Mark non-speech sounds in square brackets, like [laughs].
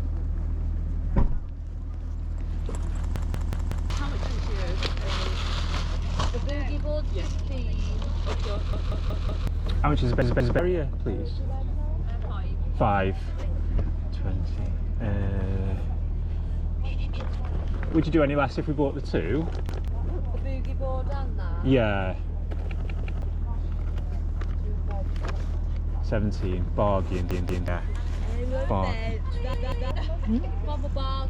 How much is a baby carrier, please? Five. Twenty. Uh, would you do any less if we bought the two? The boogie board and that? Yeah. 17. Bargain. Yeah. Bargain. [laughs]